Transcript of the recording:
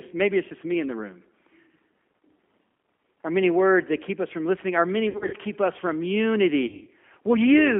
just, maybe it's just me in the room. Our many words, they keep us from listening. Our many words keep us from unity. Well, you,